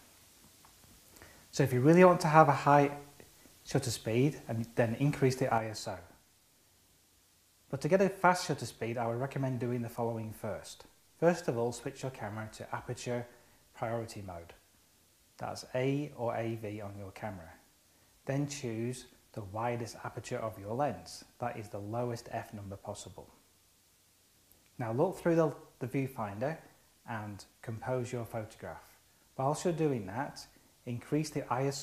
So if you really want to have a high shutter speed and then increase the ISO. But to get a fast shutter speed, I would recommend doing the following first. First of all, switch your camera to aperture priority mode that's A or AV on your camera. Then choose the widest aperture of your lens, that is the lowest f number possible. Now look through the, the viewfinder and compose your photograph. Whilst you're doing that, increase the ISO